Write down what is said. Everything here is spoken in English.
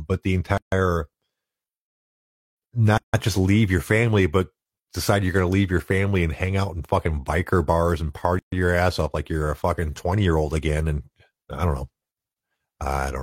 but the entire not just leave your family, but decide you're going to leave your family and hang out in fucking biker bars and party your ass off like you're a fucking 20 year old again. And I don't know. I don't